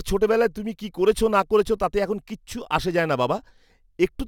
ছোটবেলায় তুমি কি করেছ না করেছ তাতে এখন কিছু যায় আসে না, বাবা। একটু